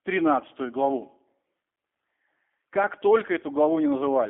13 главу. Как только эту главу не называли.